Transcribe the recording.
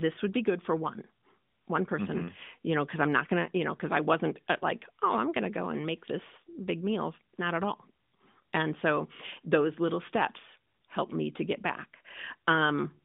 this would be good for one one person, mm-hmm. you know, because I'm not going to, you know, because I wasn't uh, like, oh, I'm going to go and make this big meal. Not at all. And so those little steps helped me to get back. Um,